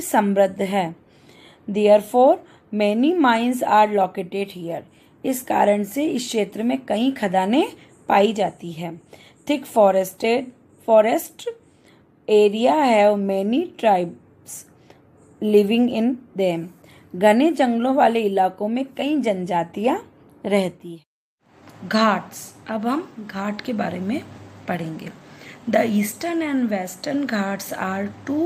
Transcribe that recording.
समृद्ध है therefore many mines are located here इस कारण से इस क्षेत्र में कई खदानें पाई जाती है थिक फॉरेस्टेड फॉरेस्ट एरिया है many tribe living in them घने जंगलों वाले इलाकों में कई जनजातियां रहती है घाट्स अब हम घाट के बारे में पढ़ेंगे the eastern and western Ghats are to